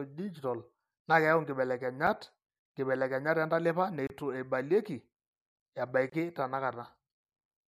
naa keyau inkibelekenyat(inkibelekenyat) entalipa neitu eibalieki ebaiki enakata.